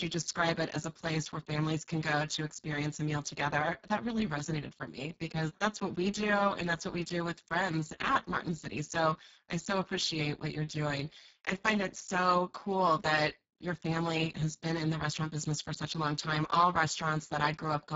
you describe it as a place where families can go to experience a meal together, that really resonated for me because that's what we do and that's what we do with friends at Martin City. So, I so appreciate what you're doing. I find it so cool that your family has been in the restaurant business for such a long time, all restaurants that I grew up